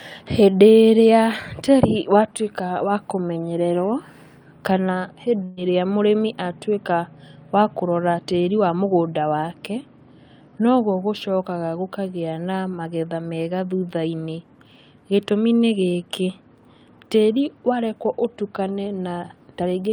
Hĩndĩ ĩrĩa tĩri watwĩka wakũmenyererwo, kana hĩndĩ ĩrĩa mũrimi atwĩka wa kũrora tĩri wa mũgũnda wake, noguo gũcokaga gũkagĩa na magetha mega thutha-inĩ, gĩtũmi nĩ gĩkĩ, tĩri warekwo ũtukane na tarĩngĩ